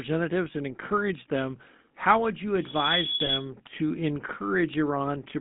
representatives and encourage them. How would you advise them to encourage Iran to